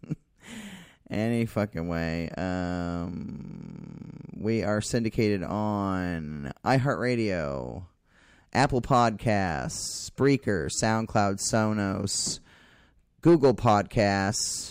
Any fucking way. Um, we are syndicated on iHeartRadio, Apple Podcasts, Spreaker, SoundCloud, Sonos, Google Podcasts,